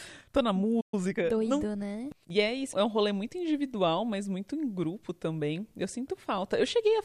tô na música. Doido, não... né? E é isso, é um rolê muito individual, mas muito em grupo também. Eu sinto falta. Eu cheguei a